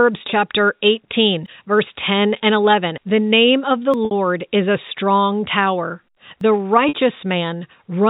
chapter 18, verse 10 and 11. The name of the Lord is a strong tower. The righteous man